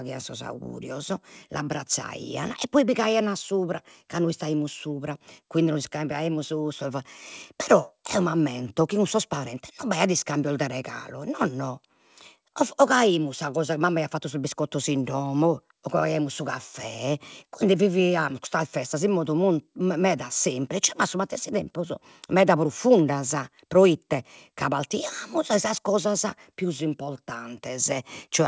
faghian sos augurios, l'abbrazzaian e poi pigaian a supra, ca nois istaimus subra, quindi nos iscambiaimus sos però eo m'ammento chi cun sos parentes non b'aiat iscambios de regalos no no, 'ogaimus sa cosa, mamma aiat fattu sos biscottos in domo 'ogaimus su caffè, quindi viviamus custas festas in modu m- m- meda semplice, ma a su matessi tempus meda profundas proite, ca partian dai sas cosas pius importantes